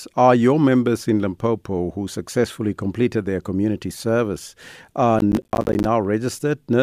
are your members in Limpopo who successfully completed their community service, are they now registered